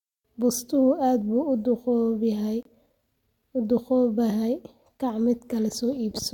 Bustuhu aad buu u duugoobayaa, kaac mid kale soo iibso.